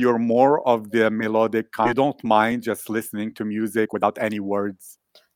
you're more of the melodic kind you don't mind just listening to music without any words?